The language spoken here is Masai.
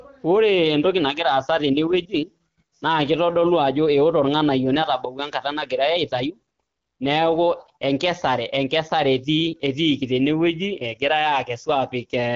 Ore entoki nagira aasa tenewueji naa kitodolu ajo eotok irng'anayio netabawua enkata nagirae aitayu neeku enkesare, enkesare etii etiiki tene wueji , egirae akesu apik